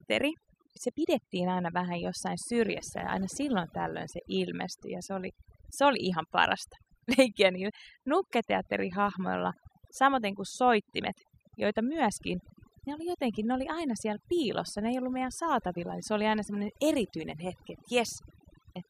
Se pidettiin aina vähän jossain syrjässä ja aina silloin tällöin se ilmestyi ja se oli se oli ihan parasta. Leikkiä niin nukketeatterihahmoilla, samoin kuin soittimet, joita myöskin, ne oli jotenkin, ne oli aina siellä piilossa, ne ei ollut meidän saatavilla, niin se oli aina semmoinen erityinen hetki, että jes, että